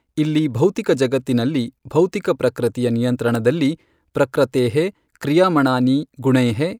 ಇಲ್ಲಿ ಭೌತಿಕ ಜಗತ್ತಿನಲ್ಲಿ ಭೌತಿಕ ಪ್ರಕೃತಿಯ ನಿಯಂತ್ರಣದಲ್ಲಿ ಪ್ರಕೃತೇಃ ಕ್ರಿಯಮಾಣಾನಿ ಗುಣೈಃ